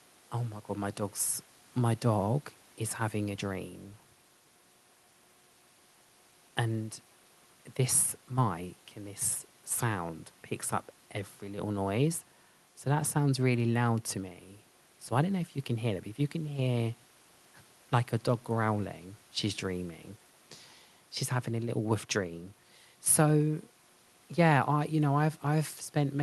Oh my god, my dog's my dog is having a dream. And this mic and this sound picks up every little noise. So that sounds really loud to me. So I don't know if you can hear that, but if you can hear like a dog growling, she's dreaming. She's having a little woof dream. So yeah, I you know, I've I've spent